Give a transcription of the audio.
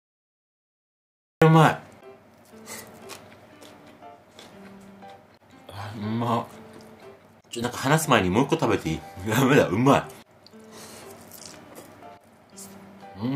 ゃうまい。まちょっなんか話す前にもう一個食べていい ダメだうまいう